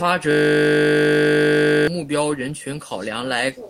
发者目标人群考量来